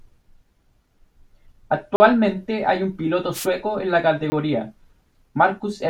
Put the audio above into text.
Actualmente hay un piloto sueco en la categoría, Marcus